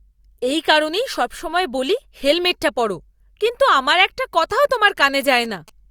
এই কারণে সবসময় বলি হেলমেটটা পরো, কিন্তু আমার একটা কথাও তোমার কানে যায় না।